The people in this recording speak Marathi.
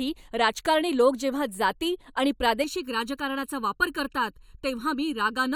राजकारणी लोक जेव्हा जाती आणि प्रादेशिक राजकारणाचा वापर करतात तेव्हा मी रागानं